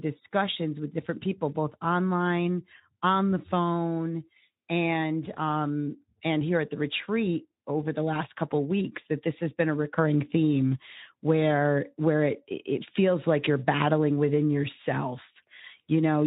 discussions with different people both online, on the phone and um and here at the retreat over the last couple weeks that this has been a recurring theme where where it it feels like you're battling within yourself. You know,